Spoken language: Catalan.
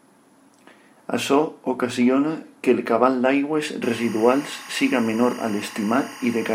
Açò ocasiona que el cabal d'aigües residuals siga menor a l'estimat i de